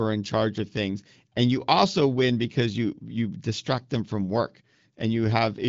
are in charge of things. And you also win because you you distract them from work and you have